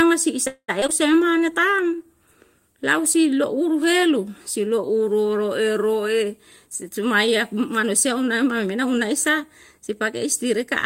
na si isaeru se mane tam, lau si ohuru helu, si loulo roero'e tumaiya manusia umnae mae mena umnae sa, si pake istirika